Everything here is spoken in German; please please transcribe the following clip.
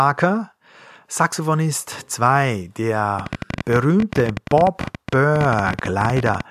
Parker. Saxophonist 2, der berühmte Bob Burke, leider